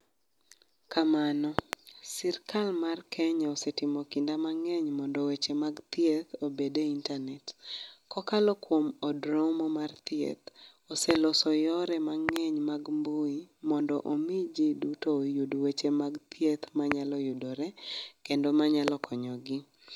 Kamano, sirkal mar Kenya osetimo kinda mang'eny mondo weche mag thieth obed e internate. Kokalo kuom od romo mar thieth, oseloso yore mang'eny mag mbui mondo omi ji oyud weche mag thieth kendo manyalo yudore kendo manyalo konyo gi.